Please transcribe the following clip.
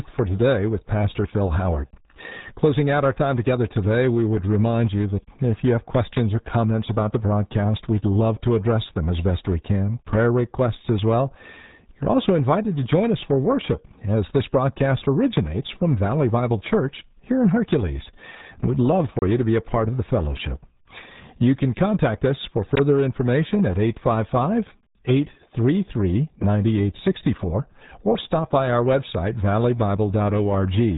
for Today with Pastor Phil Howard. Closing out our time together today, we would remind you that if you have questions or comments about the broadcast, we'd love to address them as best we can, prayer requests as well. You're also invited to join us for worship, as this broadcast originates from Valley Bible Church here in Hercules. And we'd love for you to be a part of the fellowship. You can contact us for further information at 855 833 9864 or stop by our website, valleybible.org.